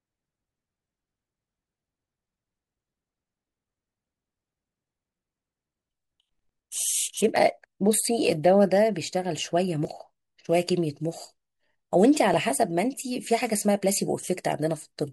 يبقى بصي الدواء ده بيشتغل شويه مخ شويه كميه مخ او انت على حسب ما انت في حاجه اسمها بلاسيبو افكت عندنا في الطب